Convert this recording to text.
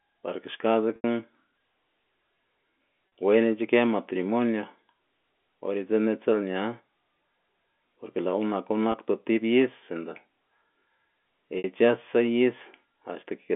parke xka dzekna wen ic̲h̲akë matrimonio or idzin itsi'lña porke lë'wu naku nakdu tib is sinda ic̲h̲ësa is axta ke